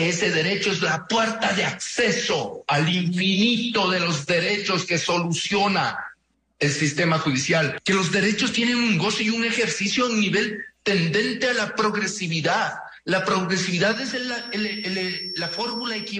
que ese derecho es la puerta de acceso al infinito de los derechos que soluciona el sistema judicial, que los derechos tienen un gozo y un ejercicio a un nivel tendente a la progresividad. La progresividad es la fórmula